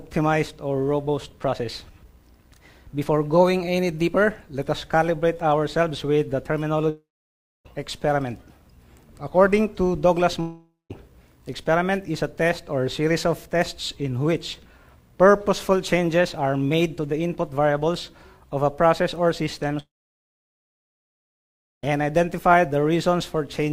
optimized or robust process. Before going any deeper, let us calibrate ourselves with the terminology experiment. According to Douglas experiment is a test or a series of tests in which purposeful changes are made to the input variables of a process or system and identify the reasons for changes